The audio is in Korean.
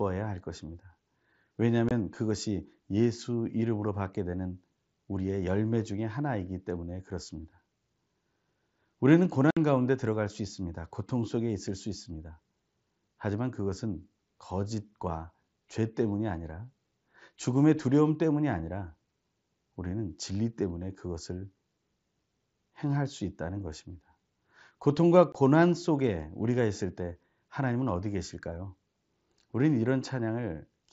기뻐해야 할 것입니다. 왜냐하면 그것이 예수 이름으로 받게 되는 우리의 열매 중의 하나이기 때문에 그렇습니다. 우리는 고난 가운데 들어갈 수 있습니다. 고통 속에 있을 수 있습니다. 하지만 그것은 거짓과 죄 때문이 아니라 죽음의 두려움 때문이 아니라 우리는 진리 때문에 그것을 행할 수 있다는 것입니다. 고통과 고난 속에 우리가 있을 때 하나님은 어디 계실까요? 우리는 이런 찬양을